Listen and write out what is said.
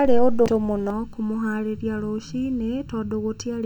Warĩ ũndũ mũno kũmũhaarĩria rũcinĩ, tondũ gũtiarĩ